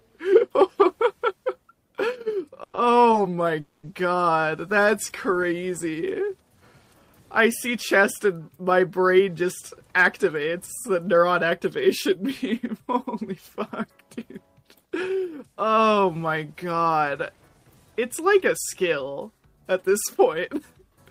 Oh my god, that's crazy. I see chest and my brain just activates the neuron activation meme. Holy fuck, dude. Oh my god. It's like a skill at this point.